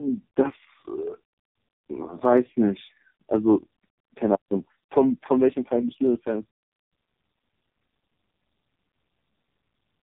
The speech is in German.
das äh, weiß nicht. Also, keine Ahnung. Von, von welchem Verein bist du denn Fan?